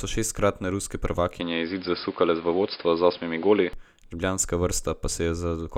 so šestkratne ruske prvakinje izid zasukale v vodstvo z osmimi goli, ljubljanska vrsta pa se je za